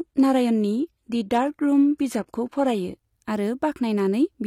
नारायणनि 'the dark room' बिजाबखौ फरायो आरो बाख्नायनानै